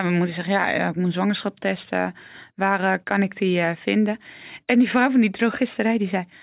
mijn moeder zegt, ja, ik moet zwangerschap testen. Waar eh, kan ik die eh, vinden? En die vrouw van die drogisterij, die zei,